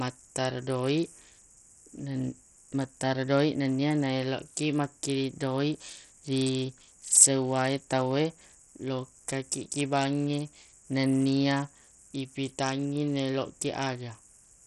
mattaro doi nen- mattaro doi nennia naeloq kiq makiring doi ri seuwa e tauwe lokka kiq ki bangnge nennia ifitangngi nelo kiq aga